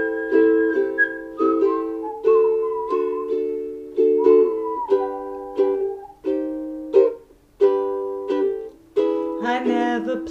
I never